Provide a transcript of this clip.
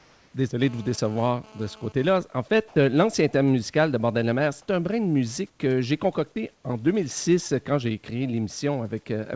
Désolé de vous décevoir de ce côté-là. En fait, euh, l'ancien thème musical de Bordel le Mer, c'est un brin de musique que j'ai concocté en 2006 euh, quand j'ai créé l'émission avec, euh,